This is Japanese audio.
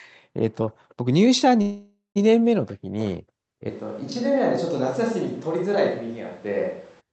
えっと、僕入社2年目の時に、えっと、1年目はね、ちょっと夏休み取りづらい雰囲気があって、